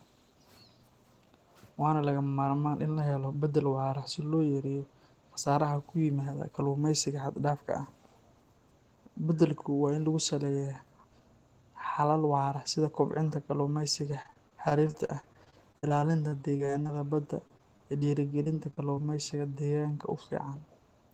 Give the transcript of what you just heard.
wana lagamarman in lahelo badaal waraa si loyareyo qasara kuyimada kallumeska haddafka ah, badalku wa in lagusameyo halal wara sidha diirta ilalintabdeganada badaa, dirigalinta kallumeysiga deganka ufican